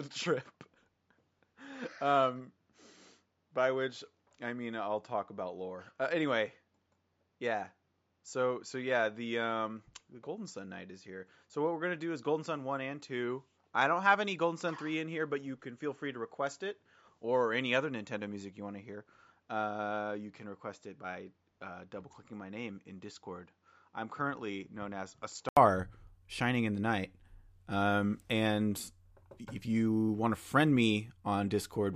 the trip. um, by which I mean, I'll talk about lore. Uh, anyway, yeah. So so yeah, the um the Golden Sun Night is here. So what we're gonna do is Golden Sun one and two. I don't have any Golden Sun three in here, but you can feel free to request it or any other Nintendo music you want to hear. Uh, you can request it by uh, double clicking my name in Discord. I'm currently known as a star shining in the night, um, and if you want to friend me on Discord